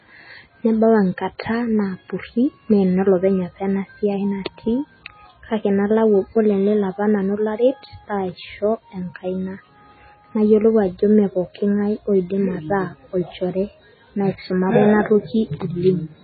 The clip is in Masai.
nebau enkata naapurri naa enolopeny apa ina siai natii kake nalau obo leleo apa nanu laret laisho enkaina nayiolou ajo mee pooki ng'ae oidim ataa olchore naisuma apa ina toki oleng'.